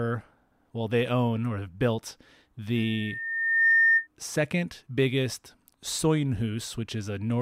well, they own or have built the second biggest Såinnhus, which is a